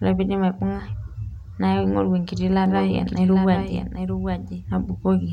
,ore pee eidip aibungayu naingoru enkiti ilata airowajie nabukoki